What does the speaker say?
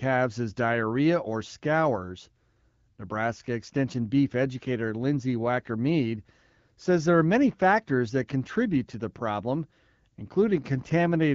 calves is diarrhea or scours. Nebraska Extension beef educator Lyndsay Waechter-Mead says there are many factors that contribute to the problem, including contaminated